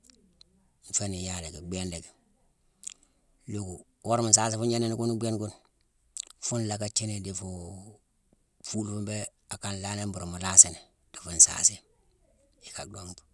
nfééni yalé ki: bhééne lacki, loogu. worama mu nsaasi fune gnéénameni ghune bhééne ghune, funa locka thiini di foo fule fune béé akane lanni mbuuru mu laasini di fu nsaasi ika dhongtu.